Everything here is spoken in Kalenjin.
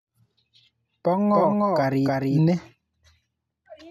Po ng'o karit ni?